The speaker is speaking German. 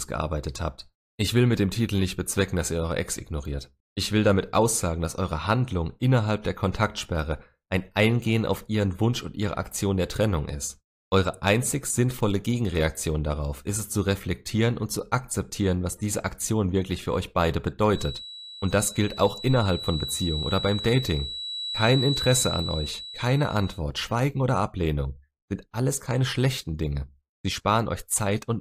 gearbeitet habt. Ich will mit dem Titel nicht bezwecken, dass ihr eure Ex ignoriert. Ich will damit aussagen, dass eure Handlung innerhalb der Kontaktsperre ein Eingehen auf ihren Wunsch und ihre Aktion der Trennung ist. Eure einzig sinnvolle Gegenreaktion darauf ist es zu reflektieren und zu akzeptieren, was diese Aktion wirklich für euch beide bedeutet. Und das gilt auch innerhalb von Beziehungen oder beim Dating. Kein Interesse an euch, keine Antwort, Schweigen oder Ablehnung sind alles keine schlechten Dinge. Sie sparen euch Zeit und